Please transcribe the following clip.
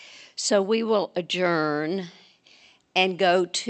So we will adjourn and go